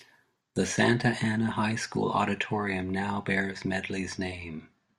The Santa Ana High School auditorium now bears Medley's name.